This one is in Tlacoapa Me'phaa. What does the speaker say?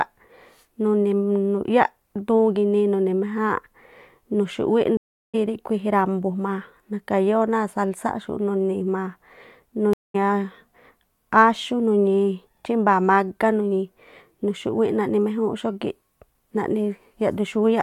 duun gi̱nii mu̱ni̱ méjáánꞌ, nuxu̱wíꞌ ndujíi̱ ríꞌkhui̱ ra̱mbu̱ jma̱a ikhayóó ná̱a salsáxu̱ nuni̱i̱ jma̱a nuni̱a áxú nuñii̱ chímba̱a̱ mágá nu̱ñii̱ nuxu̱ꞌwí naꞌni méjúúnꞌ xógí naꞌni yaꞌdu xúwiáꞌxu̱ꞌ.